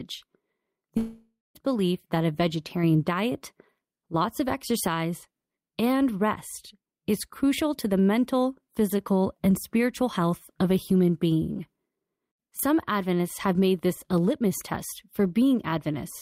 The belief that a vegetarian diet, lots of exercise, and rest is crucial to the mental, physical, and spiritual health of a human being. Some Adventists have made this a litmus test for being Adventist